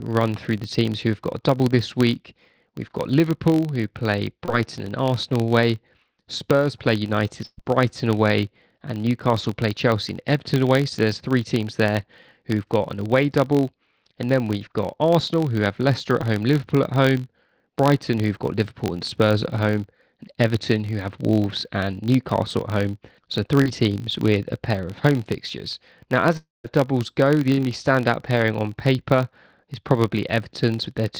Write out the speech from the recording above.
run through the teams who have got a double this week. We've got Liverpool, who play Brighton and Arsenal away. Spurs play United and Brighton away. And Newcastle play Chelsea and Everton away. So, there's three teams there who've got an away double. And then we've got Arsenal, who have Leicester at home, Liverpool at home. Brighton, who've got Liverpool and Spurs at home and Everton, who have Wolves and Newcastle at home. So three teams with a pair of home fixtures. Now, as of doubles go, the only standout pairing on paper is probably Everton's with their